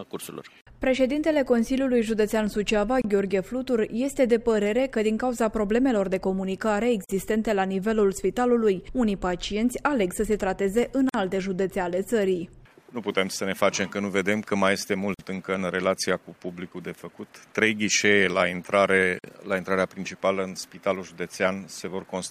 cursurilor. Președintele Consiliului Județean Suceava, Gheorghe Flutur, este de părere că din cauza problemelor de comunicare existente la nivelul spitalului, unii pacienți aleg să se trateze în alte județe ale țării nu putem să ne facem că nu vedem că mai este mult încă în relația cu publicul de făcut. Trei ghișee la, intrare, la intrarea principală în Spitalul Județean se vor construi